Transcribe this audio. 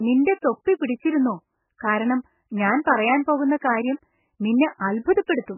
നിന്‍റെ തൊപ്പി പിടിച്ചിരുന്നോ , കാരണം ഞാൻ പറയാൻ പോകുന്ന കാര്യം നിന്നെ അത്ഭുതപ്പെടുത്തും .